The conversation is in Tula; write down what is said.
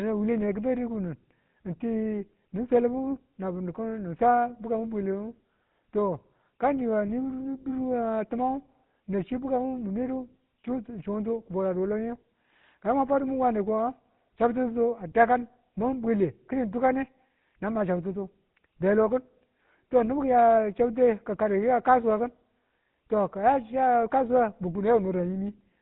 nan wule niye ki̱bedu ko ng ti nin selubu na bwe ni kan nin sa bukam bwebulimu to kan ngu niwa nibu durwe ng timang nan chi bwe kin munwedu chutu chutu bwe a loniye ka yamwa fwadu wande ko chabtitutu a dakan mun bwele ki̱ni dukane nan ma chabtitu belokin to nibu kiya chabtite ki karu kiyi kan suwa kin to ka yachi ya ka yachi ya bubu ye bira yini,